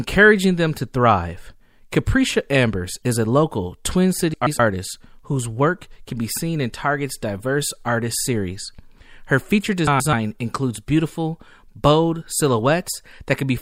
encouraging them to thrive. Capricia Ambers is a local Twin Cities artist whose work can be seen in Target's diverse artist series. Her feature design includes beautiful, bold silhouettes that can be